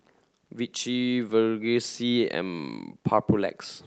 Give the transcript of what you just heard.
Vichy Vagisil and Papulex